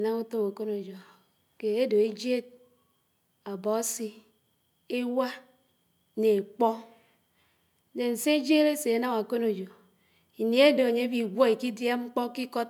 ínám ùtòm ákònòtò ked ádó ésíéd, ábósí, éwá né ékpò, ntèn sé éjiéd ásénám ákónòjó, íní ádó ányé w’ígwó ńeídíá mkpó k’íkód